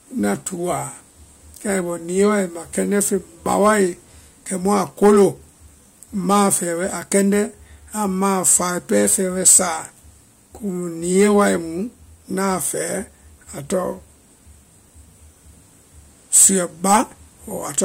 ŋna tuu aa, kɛ ai bɔ niɛ wae ma kɛndɛ feŋ ba wae kɛmu a kolo ŋma a fɛ wɛ a kɛndɛ amu ŋma a fae pɛɛ fɛ wɛ saɔ, komu siɛ wae mu ŋna a fɛ a tɔ suɛ bah ɔɔ a